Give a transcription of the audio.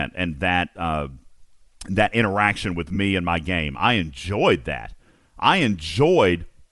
and that uh, that interaction with me and my game. I enjoyed that. I enjoyed